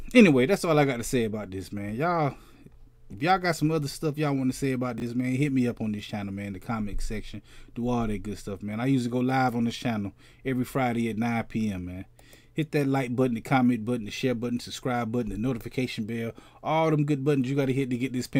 Anyway, that's all I got to say about this, man. Y'all, if y'all got some other stuff y'all want to say about this, man, hit me up on this channel, man. The comment section. Do all that good stuff, man. I usually go live on this channel every Friday at 9 p.m., man hit that like button, the comment button, the share button, subscribe button, the notification bell, all them good buttons you got to hit to get this